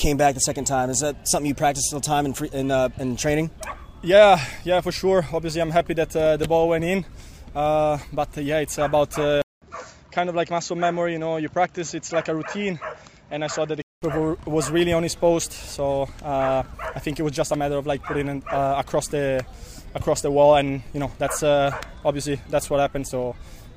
came back the second time. Is that something you practiced all the time in free, in, uh, in training? Yeah, yeah, for sure. Obviously, I'm happy that uh, the ball went in, uh, but yeah, it's about uh, kind of like muscle memory. You know, you practice. It's like a routine and I saw that the keeper was really on his post. So uh, I think it was just a matter of like putting it uh, across the across the wall, and you know that's uh, obviously that's what happened. So